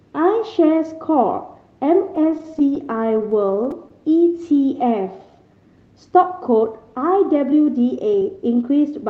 iShares Core M S C I World E T F stock code I W D A increased